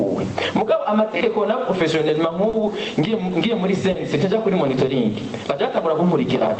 mugabo amategeko na professionnellement nk'ubu ngiye muri sense njya kuri monitoring bajatangura kunkurikirana